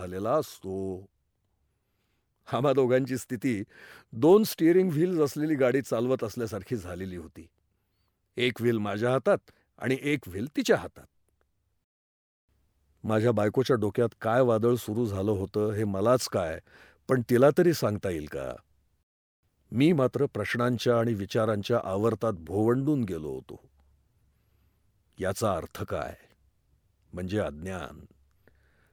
झालेला असतो आम्हा दोघांची स्थिती दोन स्टिअरिंग व्हील्स असलेली गाडी चालवत असल्यासारखी झालेली होती एक व्हील माझ्या हातात आणि एक व्हील तिच्या हातात माझ्या बायकोच्या डोक्यात काय वादळ सुरू झालं होतं हे मलाच काय पण तिला तरी सांगता येईल का मी मात्र प्रश्नांच्या आणि विचारांच्या आवर्तात भोवंडून गेलो होतो याचा अर्थ काय म्हणजे अज्ञान